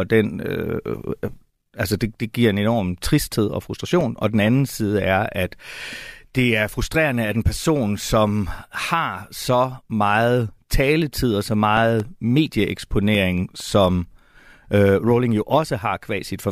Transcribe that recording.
og den, øh, øh, altså det, det giver en enorm tristhed og frustration. Og den anden side er, at det er frustrerende, at en person, som har så meget taletid og så meget medieeksponering, som øh, Rowling jo også har kvæg sit